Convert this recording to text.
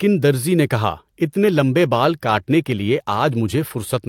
درزی نے کہا، اتنے لمبے بال کاٹنے کے لیےآج مجھے فرصت